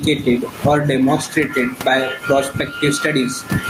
replicated or demonstrated by prospective studies.